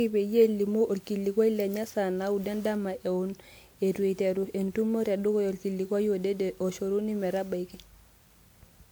peyie elimu olkilikuai lenye saa naaudo edama eon eitu eiteru entumo tedukuya olkilikua odede oshoruni metabaiki.